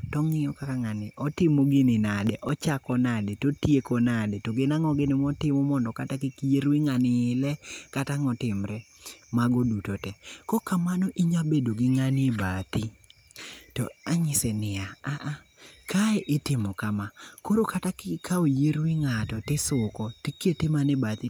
to ong'iyo kaka ng'ani otimo gini, ochako nadi to otieko nadi to gin ang'o gini motimo mondo kata kik yier wi ng'ani ile kata ang'o timre, mago duto te. Kaok kamano to inya bet gi ng'ani e bathi to inyise a a, kae itimo